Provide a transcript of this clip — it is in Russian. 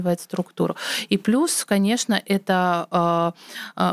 структуру. И плюс, конечно, это э, э,